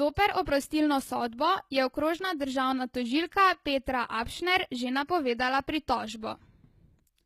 Zoper oprostilno sodbo je okrožna državna tožilka Petra Apšner že napovedala pritožbo.